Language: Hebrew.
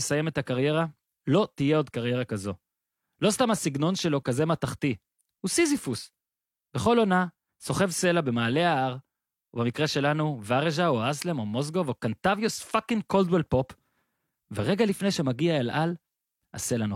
יסיים את הקריירה, לא תהיה עוד קריירה כזו. לא סתם הסגנון שלו כזה מתכתי, הוא סיזיפוס. בכל עונה, סוחב סלע במעלה ההר, ובמקרה שלנו, וארג'ה או אסלם או מוזגוב או קנטביוס פאקינג קולדוול פופ, ורגע לפני שמגיע אל על, הסלע